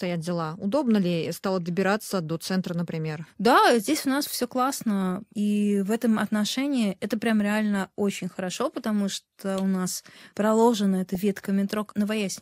обстоят дела? Удобно ли стало добираться до центра, например? Да, здесь у нас все классно. И в этом отношении это прям реально очень хорошо, потому что у нас проложена эта ветка метро Новоясневская.